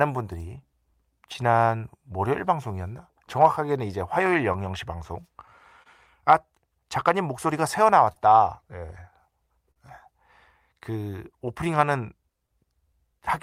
분들이 지난 월요일 방송이었나? 정확하게는 이제 화요일 영영시 방송. 아 작가님 목소리가 새어 나왔다. 예. 그 오프닝 하는 하기